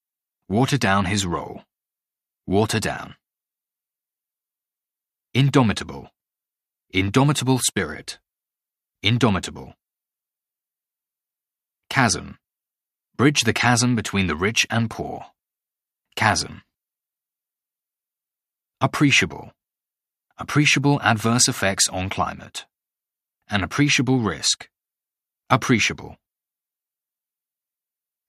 Water down his role. Water down. Indomitable. Indomitable spirit. Indomitable. Chasm. Bridge the chasm between the rich and poor. Chasm. Appreciable. Appreciable adverse effects on climate. An appreciable risk. Appreciable.